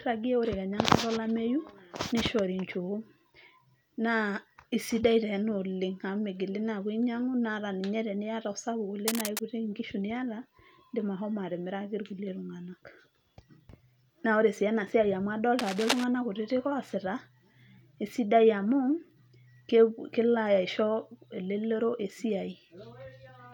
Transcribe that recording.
airagie , ore kenya enkata olameyu nishori inchoo . Naa isidai taa ena oleng amu migili taa apuo ainyiangu ata ninye teniata osapuk oleng naa kikutik inkishu niata , indim ashomo atimiraki irkulie tunganak. Naa ore sii ena siai amu adolta ajo iltunganak kutitik oosita, isidai amu kelo aisho elelero esiai.